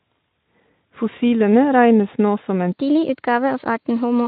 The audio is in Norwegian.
Fossilene regnes nå som en tidlig utgave av arten Homo